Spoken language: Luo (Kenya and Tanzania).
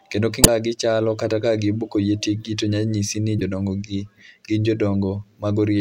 Kendo king'iyo kaka gichalo kata kaka gibuko yie tikgi to nyalo nyisi ni gin jodongo mag